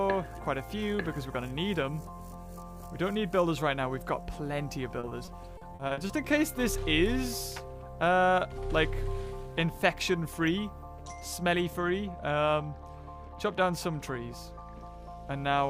Quite a few because we're gonna need them. We don't need builders right now. We've got plenty of builders. Uh, just in case this is, uh, like, infection-free, smelly-free, um, chop down some trees. And now,